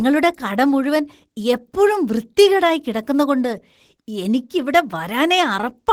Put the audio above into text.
നിങ്ങളുടെ കട മുഴുവൻ എപ്പോഴും വൃത്തികേടായി കിടക്കുന്നകൊണ്ട് എനിക്ക് ഇവിടെ വരാനേ അറപ്പാണ്.